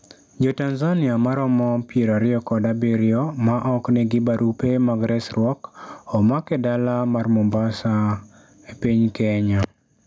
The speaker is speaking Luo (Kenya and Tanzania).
Jo Tanzania maromo 27 ma ok nigi barupe mag resruok omak e dala mar Mombasa, Kenya